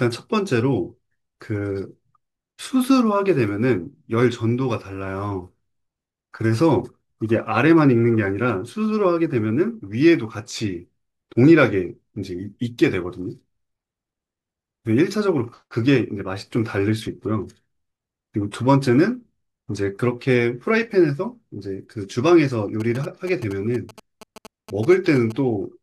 첫 번째로 그 숯으로 하게 되면은 열 전도가 달라요. 그래서 이게 아래만 익는 게 아니라 숯으로 하게 되면은 위에도 같이 동일하게 이제 익- 익게 되거든요. 1차적으로 그게 이제 맛이 좀 다를 수 있고요. 그리고 두 번째는 이제 그렇게 프라이팬에서 이제 그 주방에서 요리를 하, 게 되면은 먹을 때는 또